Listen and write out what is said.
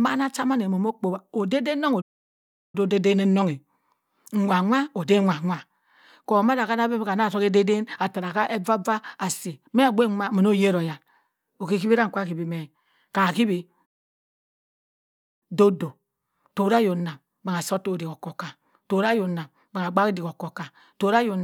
Emana chameh meh moh okpawa odeneng odey odeh neng nwa odey nwa nwa koh mada hama boh be otogha aso moh okpen wo moh oyiro yan ohihi ma kwa hiwo torayok agbaak udik okakka turayok